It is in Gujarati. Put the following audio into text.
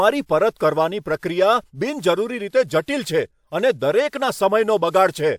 તમારી પરત કરવાની પ્રક્રિયા બિનજરૂરી રીતે જટિલ છે અને દરેકના સમયનો બગાડ છે.